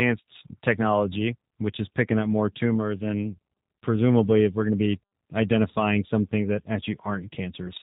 enhanced technology, which is picking up more tumors. And presumably, if we're going to be identifying some things that actually aren't cancers,